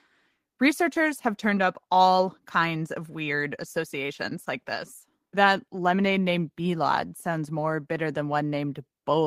Researchers have turned up all kinds of weird associations like this. That lemonade named Bilad sounds more bitter than one named